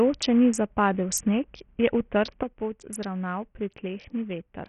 če ni zapadel sneg, je utrto pot zravnal pritlehni veter.